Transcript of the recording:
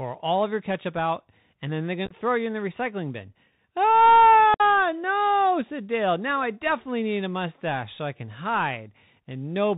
pour all of your ketchup out. And then they're going to throw you in the recycling bin. Ah! Ah, no, said Dale. Now I definitely need a mustache so I can hide and nobody